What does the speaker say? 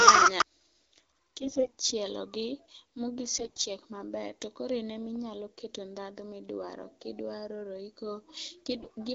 nyanya. Kisechielo gi ma gisechiek maber to koro ineminyalo keto ndhadhu midwaro, kidwaro royco, kidwa